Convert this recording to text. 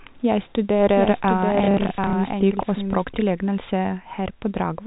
Jeg studerer engelsk lingvistikk og språktilegnelse her på Dragvoll.